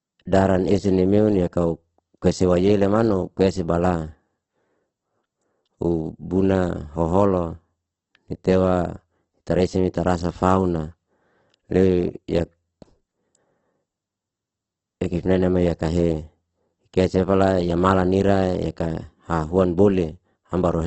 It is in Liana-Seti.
daran esin nameon ya kauk kasewa yei la manuk kaisebala hu buna hoholo tetewa taresi metarasa faun na rewi yak yakif na nai ma yaka he kesafalae yamalan nira yaka hahuan bole hambaru